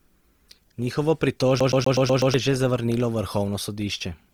Njihovo pritožbo je že zavrnilo vrhovno sodišče.